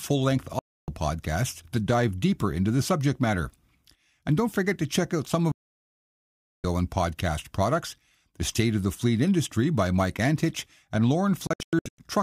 full length podcasts that dive deeper into the subject matter. And don't forget to check out some of and podcast products The State of the Fleet Industry by Mike Antich and Lauren Fletcher's Truck